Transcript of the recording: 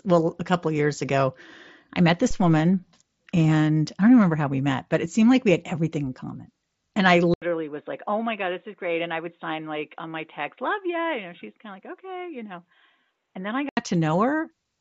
well, a couple years ago. I met this woman and I don't remember how we met, but it seemed like we had everything in common. And I literally was like, oh my God, this is great. And I would sign like on my text, love ya. You know, she's kind of like, okay, you know. And then I got to know her,